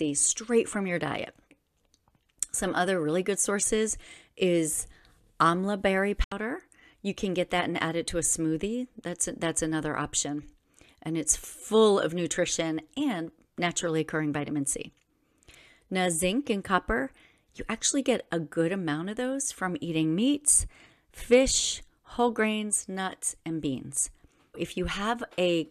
C straight from your diet. Some other really good sources is amla berry powder. You can get that and add it to a smoothie. That's, a, that's another option. And it's full of nutrition and naturally occurring vitamin C. Now, zinc and copper, you actually get a good amount of those from eating meats, fish, whole grains, nuts, and beans. If you have a